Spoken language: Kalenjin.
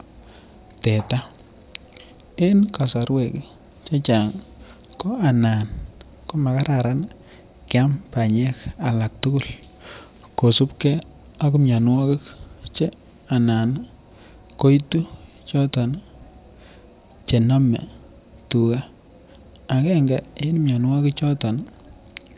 teta eng kosorwek che chang ana komakararan keam panyek alak tukul kosupkei ak mionwokik anan koitu choton che nome tuga akenge eng mionwokik choton